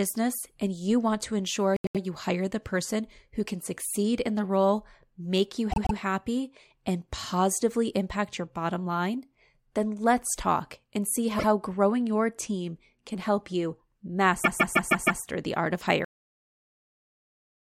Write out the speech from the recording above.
business and you want to ensure you hire the person who can succeed in the role, make you happy, and positively impact your bottom line? Then let's talk and see how growing your team can help you master the art of hiring.